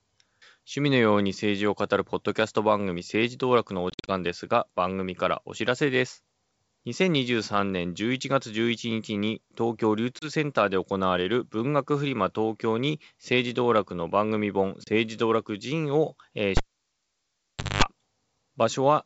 趣味のように政治を語るポッドキャスト番組政治道楽のお時間ですが、番組からお知らせです。2023年11月11日に東京流通センターで行われる文学フリマ東京に政治道楽の番組本政治道楽人を、えー、た。場所は